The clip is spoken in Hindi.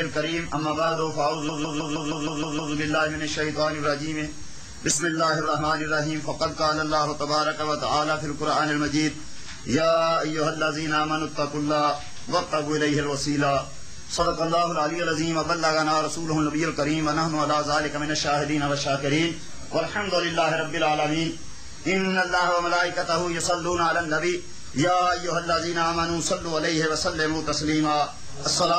अम्माबादीम बसमीम फ़कत काल्ला तबारक वफ़िलमजीद याजीनामतवसीला सदकल्लाजीम अबल्लाना रसूल नबी करीम अनहन शाहिदीन वशाकरीन वरहमदिल्ला रबीआलमीन इन अल्लाह मलाइकतः यसल्लून नबी या वसलम तस्लीमा